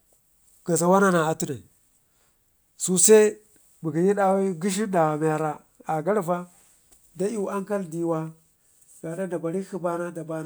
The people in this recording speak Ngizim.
kaza wana na'atune suse mugəyi dawi gheshi dawa mewara agarva da iwe hankal diwa gaada dabarikshi bana da